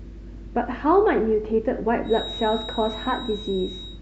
but how might mutated white blood cells cause heart disease